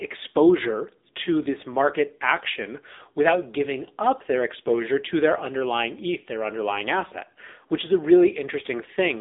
exposure to this market action without giving up their exposure to their underlying ETH, their underlying asset which is a really interesting thing.